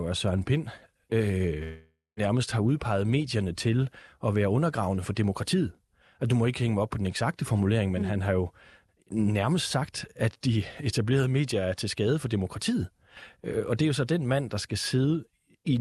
jo, at Søren Pind øh, nærmest have udpeget medierne til at være undergravende for demokratiet at du må ikke hænge mig op på den eksakte formulering, men mm. han har jo nærmest sagt, at de etablerede medier er til skade for demokratiet. Øh, og det er jo så den mand, der skal sidde i